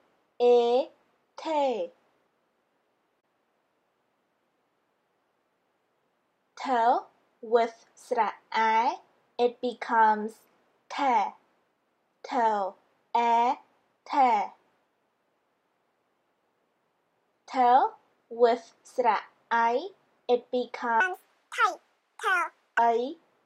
เอ te tell with สระ i it becomes แท tell แอแท tell with สระ i it becomes tai tell ไอ